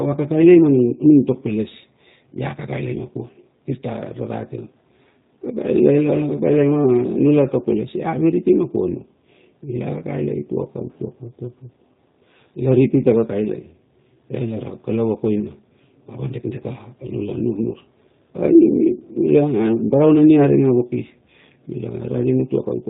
vakakalai manum tokpeles, ia kakaila ma kuana, kirta rarate. ai la lakakailai manila tokpeles. ia viriti ma kuana. mila kakailai tuaka tuaka utuaka, la ripit a kakailai, ai alar kalou akoina, va vandekdek anila nurnur. Ai mila barau na niaring a voki mila araring utuaka,